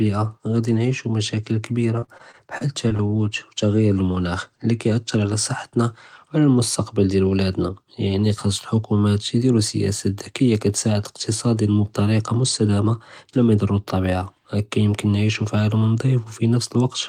פִי אֶל-בִּיְאָה גַּ'אדִי נְעִישוּ מְשַׁاكِل כְּבִירָה בְּחַאל תְּלוּת וּתַגְ'יר אֶל-מְנָאח לִי קַיַּאֶתֵּר עַל סְחַתְנָא וְעַל אֶל-מַסְתַקְבַּל דְיַאל וְלָדְנַא, יַעְנִי חַאסּ אֶל-חֻקּוּמַּאת יְדִירוּ סִיַאסָאת דְּזְכִיָּה קַתְסַעֵד אֶקְתִסַאד בִּטְרִיקַה מֻסְתַדָּמָה בְּלָא מַיַזְרוּ טְבִיעָה, הָכֵּן יְכוֹל נְעִישוּ פִי עָלַם נְדִיף וּבְנַפְס אֶל-וַקְת